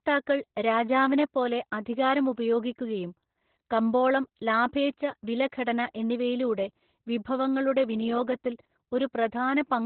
രാജാവിനെപ്പോലെ അധികാരം ഉപയോഗിക്കുകയും കമ്പോളം ലാഭേച്ഛ വിലഘടന എന്നിവയിലൂടെ വിഭവങ്ങളുടെ വിനിയോഗത്തിൽ ഒരു പ്രധാന